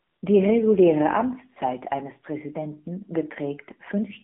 Die reguläre Amtszeit eines Präsidenten beträgt fünf